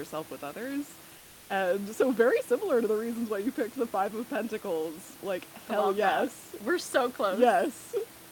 yourself with others. And so very similar to the reasons why you picked the 5 of pentacles. Like hell yes. That. We're so close. Yes.